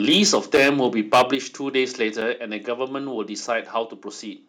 list of them will be publish two days later and the government will decide how to proceed